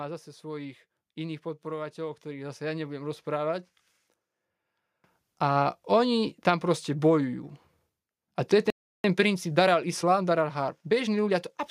má zase svojich iných podporovateľov, ktorých zase ja nebudem rozprávať, a oni tam proste bojujú. A to je ten princíp daral islam, daral harb. Bežní ľudia to